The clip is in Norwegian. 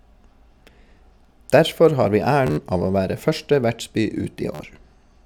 Derfor har vi æren av å være første vertsby ut i år.